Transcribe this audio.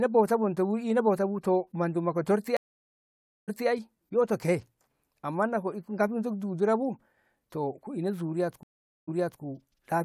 bone bonto bu mandu ma ka torti ai yo to ke amma na ka gafin ko ki dudura bu to ku ina zuriya yo